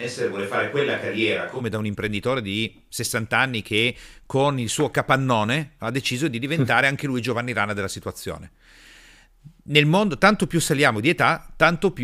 vuole fare quella carriera, come da un imprenditore di 60 anni che con il suo capannone ha deciso di diventare anche lui Giovanni Rana della situazione. Nel mondo, tanto più saliamo di età, tanto